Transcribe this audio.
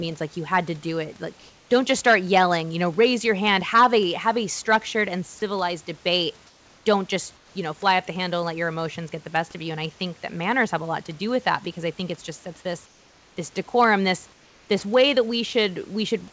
means like you had to do it. Like don't just start yelling, you know, raise your hand, have a have a structured and civilized debate don't just you know fly up the handle and let your emotions get the best of you and i think that manners have a lot to do with that because i think it's just sets this this decorum this this way that we should we should